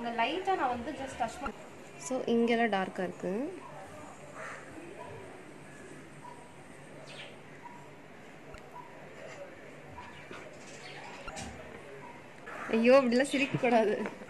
அங்கே லைட்டாக நான் வந்து ஜஸ்ட் டச் ஸோ இங்கெல்லாம் டார்க்காக இருக்குது ஐயோ இப்படிலாம் சிரிக்கக்கூடாது